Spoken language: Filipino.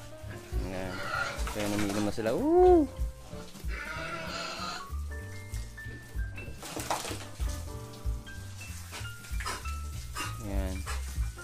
Ayan. Kaya naminom na sila. Woo! Ayan.